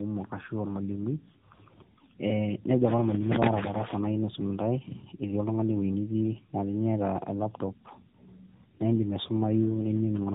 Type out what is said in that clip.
kumok ashu olmalimui nejo ake olmalimui kaata darasa naa kayieu naisum intae etii oltungani ewoji nitii na teniata elaptop na indim aisumayu nining